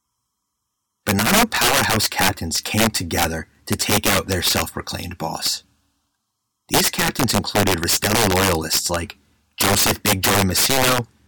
Bonanno powerhouse captains came together to take out their self proclaimed boss. These captains included Rastelli loyalists like Joseph Big Joey Massino